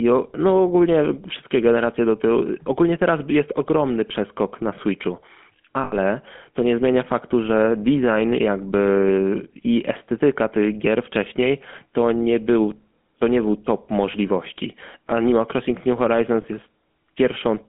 no ogólnie wszystkie generacje do tyłu. Ogólnie teraz jest ogromny przeskok na Switchu, ale to nie zmienia faktu, że design jakby i estetyka tych gier wcześniej to nie był to nie był top możliwości. Animal Crossing New Horizons jest pierwszą